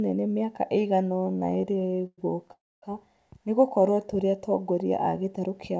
mũnene mĩaka ĩiganona irĩa ĩgũũka nĩ gũkorwo tũrĩ atongoria a gĩtarũ kĩa